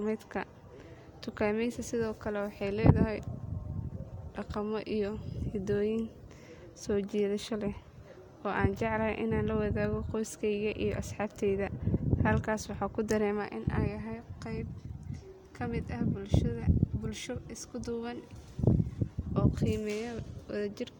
maalmeedka. Tukameysi sidoo kale waxay leedahay dhaqamo iyo hidooyin soo jiidasho leh oo aan jeclahay inaan la wadaago qoyskeyga iyo asxaabteyda. Halkaas waxaan ku dareemaa in aan yahay qayb ka mid ah bulsho isku duuban oo qiimeeya wadajirka